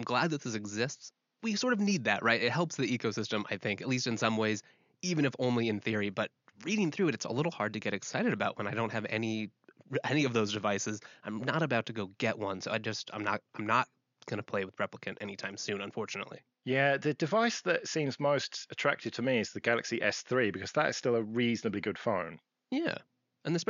glad that this exists we sort of need that, right? It helps the ecosystem, I think, at least in some ways, even if only in theory. But reading through it, it's a little hard to get excited about when I don't have any any of those devices. I'm not about to go get one, so I just I'm not I'm not going to play with replicant anytime soon, unfortunately. Yeah, the device that seems most attractive to me is the Galaxy S3 because that is still a reasonably good phone. Yeah. And especially